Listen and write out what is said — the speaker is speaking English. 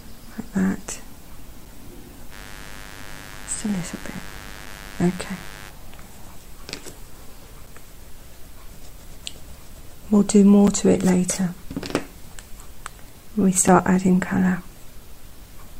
like that, just a little bit. Okay. We'll do more to it later. We start adding colour.